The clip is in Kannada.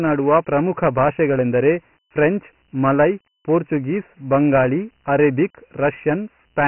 ಮಾತನಾಡುವ ಪ್ರಮುಖ ಭಾಷೆಗಳೆಂದರೆ French, Malay, Portuguese, Bengali, Arabic, Russian,